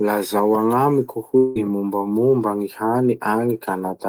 Lazao agnamiko hoe gny mombamomba gny hany agny Kanada?